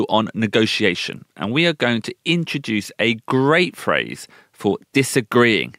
on negotiation. And we are going to introduce a great phrase for disagreeing,